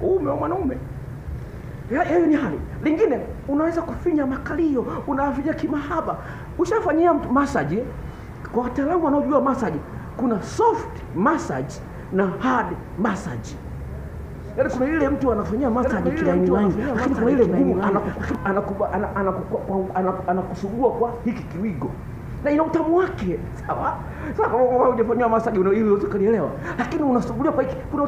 uume wa mwanaume hiyo ni hali lingine unaweza kufinya makalio unafinya kimahaba ushafanyia mtu massage kwa wataalamu wanaojua massage kuna soft massage na hard massage yaani kuna ile mtu anafanyia massage kilaini laini lakini kuna ile ngumu anakusugua kwa hiki kiwigo na ina utamu wake, sawa. Sasa wewe kama hujafanywa masaji una hilo ukanielewa, lakini unasugulia kwa hiki, kuna